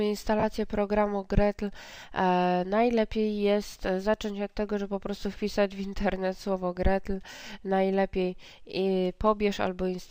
instalację programu Gretl, e, najlepiej jest e, zacząć od tego, że po prostu wpisać w internet słowo Gretl, najlepiej i pobierz albo